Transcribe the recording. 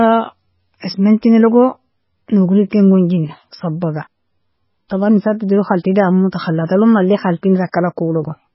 ismentinilogo, nogri ken gonjina, sabaga taban isata edilog khalti damo khalatalog mali khalti takalgko lago.